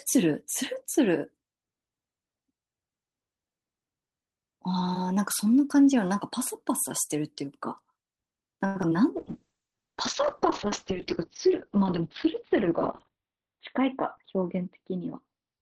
つる、つるつる。ああ、なんかそんな感じよ。なんかパサパサしてるっていうか。なんかなん、パサパサしてるっていうか、つる、まあでもつるつるが近いか、表現的には。